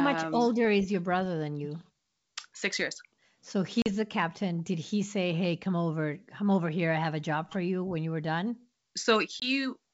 much older is your brother than you? Six years. So he's the captain. Did he say, "Hey, come over, come over here. I have a job for you." When you were done. So he